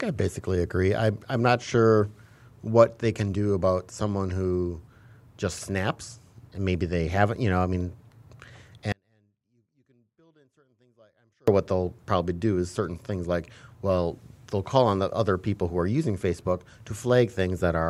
I basically agree. I, I'm not sure what they can do about someone who just snaps, and maybe they haven't. You know, I mean, and what they'll probably do is certain things like well they'll call on the other people who are using Facebook to flag things that